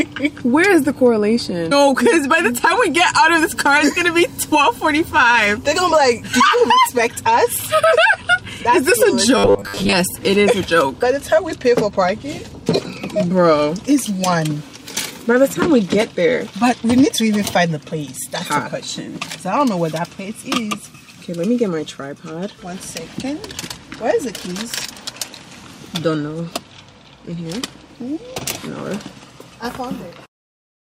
Where is the correlation? No, because by the time we get out of this car, it's gonna be twelve forty-five. They're gonna be like, "Do you respect us?" That's is this a joke? Yes, it is a joke. by the time we pay for parking, bro, it's one. By the time we get there, but we need to even find the place. That's the question. Cause I don't know where that place is. Okay, let me get my tripod. One second. Where is the keys? Don't know. In here? Mm -hmm. No. I found it.